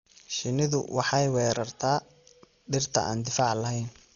Shinnidu waxay weerartaa dhirta aan difaac lahayn.